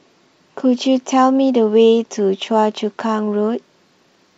Could YOU Tell Me The Way to Choa Chu Kang Road